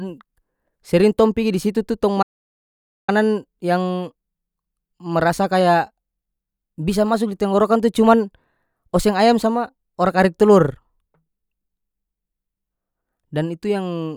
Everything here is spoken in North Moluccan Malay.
sering tong pigi di situ tu tong makanan yang mrasa kaya bisa masuk di tenggorokan tu cuman oseng ayam sama orag-arig telur dan itu yang